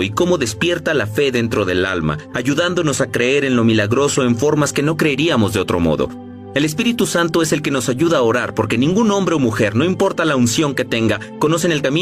y cómo despierta la fe dentro del alma, ayudándonos a creer en lo milagroso en formas que no creeríamos de otro modo. El Espíritu Santo es el que nos ayuda a orar porque ningún hombre o mujer, no importa la unción que tenga, conocen el camino